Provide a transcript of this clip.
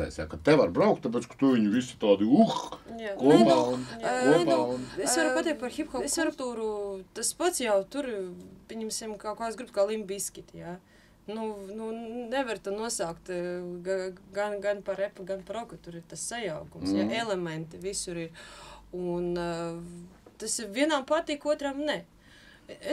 redzēs, ja? ka te var braukt, tāpēc ka tu viņu visi tādi uh! Jā. Kopā, Nē, nu, un... uh, es varu pateikt par hip hop kultūru. Tas pats jau tur, pieņemsim, kaut kāds grupas kā Limbiskit. Ja? Uh, Nu, nu, nevar to nosaukt eh, gan, gan par repu, gan par roku. Tur ir tas sajaukums, mm. ja elementi visur ir. Un, uh, tas vienam patīk, otram ne. Es